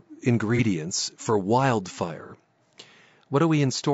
ingredients for wildfire. What are we in store